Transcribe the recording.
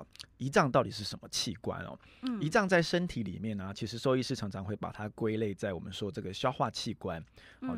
胰脏到底是什么器？官哦，胰脏在身体里面呢，其实兽医师常常会把它归类在我们说这个消化器官，哦，